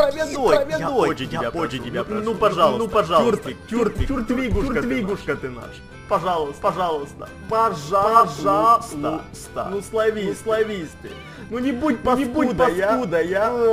и, и травяной. Я очень тебя прошу. Ну, ну пожалуйста, тюртвик, тюр, тюртвигушка ты наш. Пожалуйста. Пожалуйста. Ну, словись ты. Ну не будь паскуда, я...